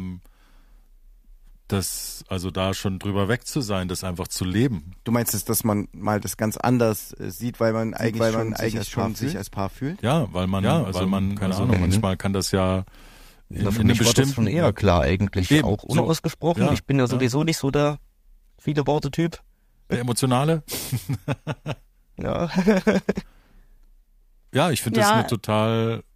das also da schon drüber weg zu sein, das einfach zu leben. Du meinst es, dass man mal das ganz anders äh, sieht, weil man eigentlich schon sich als Paar fühlt? Ja, weil man, also keine Ahnung, mhm. manchmal kann das ja in, Na, für in mich war das schon eher klar eigentlich, eben, auch unausgesprochen. So, ja, ich bin ja sowieso ja. nicht so der viele Worte Typ. Der emotionale. ja. ja, ich finde ja. das eine total